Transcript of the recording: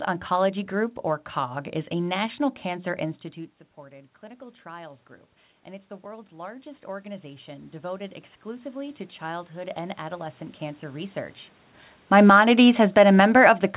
Oncology Group, or COG, is a National Cancer Institute supported clinical trials group, and it's the world's largest organization devoted exclusively to childhood and adolescent cancer research. Maimonides has been a member of the COG